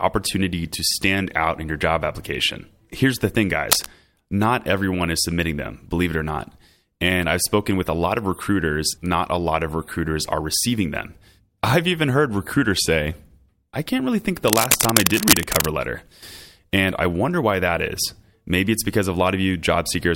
opportunity to stand out in your job application. Here's the thing, guys not everyone is submitting them, believe it or not. And I've spoken with a lot of recruiters, not a lot of recruiters are receiving them. I've even heard recruiters say, I can't really think the last time I did read a cover letter. And I wonder why that is. Maybe it's because a lot of you job seekers